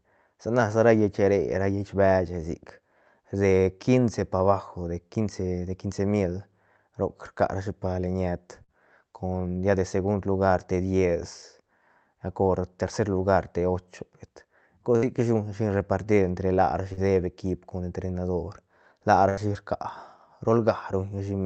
sa na sa ra lleich re ra lleich beche sic de quince pa bajo de quince de quince mil roc rcarashi pa leñeit con lla de segund lugar te diez lla cor tercer lugar te ocho pet cor sic ish ruñrashi repartir entre larashi dep equip con entrenador larashi rca rolga ruñrashi